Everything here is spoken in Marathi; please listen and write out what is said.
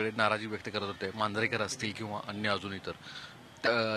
नाराजी व्यक्त करत होते मांजरेकर असतील किंवा अन्य अजून इतर